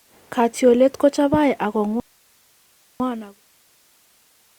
Katyolet ko chabai ak ko ng'wan ak komuche konyor kanerunoshek